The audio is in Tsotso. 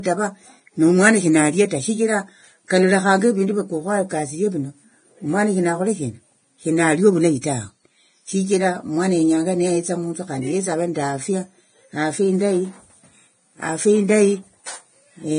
tava nomwana shinalie ta shichira kalolekhanga evindu vya akasie vino omwana shinakhole shina shinalie ovulayi tawe shichira omwana yenyanga niyetsa munthu khandi yesi ave nende afia afia indayi